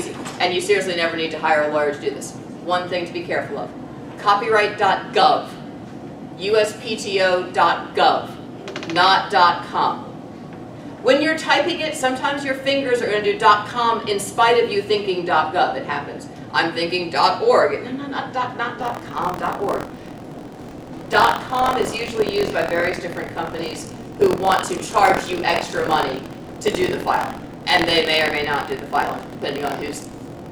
easy. And you seriously never need to hire a lawyer to do this. One thing to be careful of. Copyright.gov. USPTO.gov. Not .com. When you're typing it, sometimes your fingers are going to do .com in spite of you thinking .gov. It happens. I'm thinking .org. No, no, not, dot, not dot .com, dot .org. Dot .com is usually used by various different companies who want to charge you extra money to do the filing. And they may or may not do the filing, depending on who's